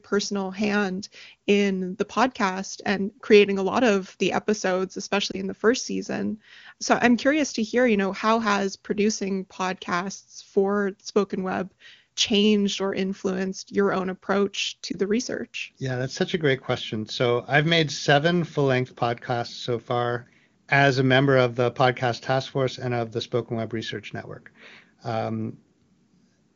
personal hand in the podcast and creating a lot of the episodes, especially in the first season. So I'm curious to hear, you know, how has producing podcasts for Spoken Web changed or influenced your own approach to the research? Yeah, that's such a great question. So I've made seven full length podcasts so far as a member of the podcast task force and of the Spoken Web Research Network. Um,